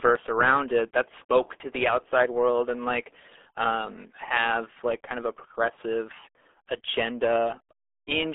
around it that spoke to the outside world and like um, have like kind of a progressive agenda in